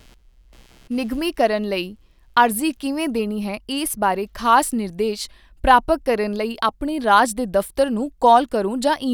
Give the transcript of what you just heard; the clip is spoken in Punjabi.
ਨਿਗਮੀਕਰਨ ਲਈ ਅਰਜ਼ੀ ਕਿਵੇਂ ਦੇਣੀ ਹੈ ਇਸ ਬਾਰੇ ਖਾਸ ਨਿਰਦੇਸ਼ ਪ੍ਰਾਪਕ ਕਰਨ ਲਈ ਆਪਣੇ ਰਾਜ ਦੇ ਦਫ਼ਤਰ ਨੂੰ ਕਾਲ ਕਰੋ ਜਾਂ